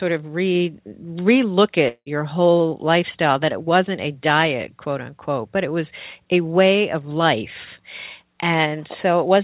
sort of re re-look at your whole lifestyle that it wasn't a diet quote unquote but it was a way of life and so it wasn't